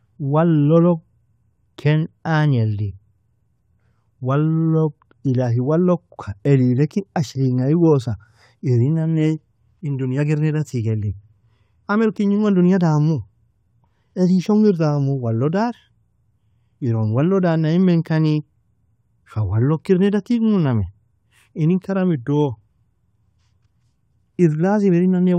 walo log ken agni li, walok ilahi walokka eli lekin ashringa igosa, irin nane in duniag irgneda tigili, امل kignin gon dunia damu, eli shongir damu walo dari, iron walo danna imenkani fa walok irgnida tigmuname, inini karamido iri لازم irin nane